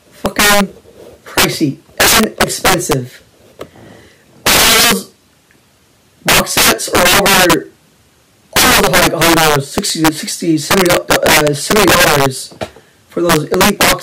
fucking pricey and expensive. All those box sets are over almost like $100, $60, 60 $70, uh, $70 for those elite